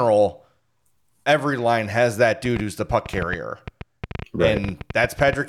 general, every line has that dude who's the puck carrier. Right. And that's Patrick